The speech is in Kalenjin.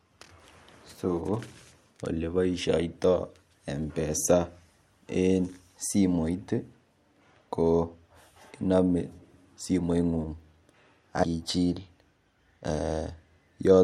Oleboishaitoi mpesa en simoit ko inome simoit ng'ung' akochil